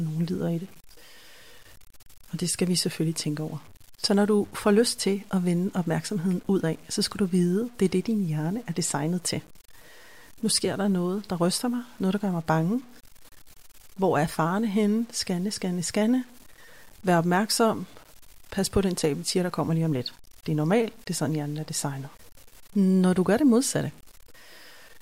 nogen lider i det. Og det skal vi selvfølgelig tænke over. Så når du får lyst til at vende opmærksomheden ud af, så skal du vide, det er det, din hjerne er designet til. Nu sker der noget, der ryster mig, noget, der gør mig bange. Hvor er farene henne? Scanne, scanne, scanne. Vær opmærksom. Pas på den siger, der kommer lige om lidt. Det er normalt, det er sådan, hjernen er designet. Når du gør det modsatte,